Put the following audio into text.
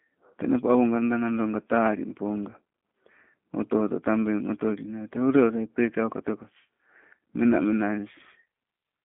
Te nappo awo nga nado nga talimpo nga, oto oto tabeng otolinai te ule ule pekauka teuka mena menanis